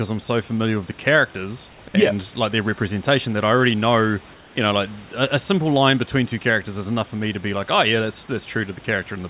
I'm so familiar with the characters and yeah. like their representation that I already know. You know, like a, a, simple line between two characters is enough for me to be like, oh yeah, that's that's true to the character in the